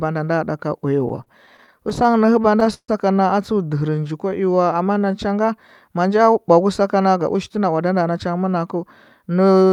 nda sokana a tsɚu dɚhɚr nji kwa i wa amma na cha nga ma nja bwa gu sakana nga ushitɚ na owada nda na cha ngɚ mana kɚu nɚ